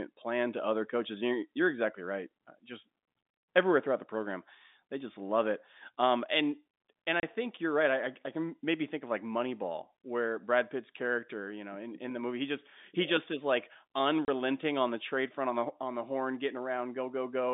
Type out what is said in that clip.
plan to other coaches. You're, you're exactly right. Uh, just everywhere throughout the program, they just love it. Um, and and I think you're right. I, I can maybe think of like Moneyball, where Brad Pitt's character, you know, in, in the movie, he just he just is like unrelenting on the trade front on the on the horn, getting around, go go go,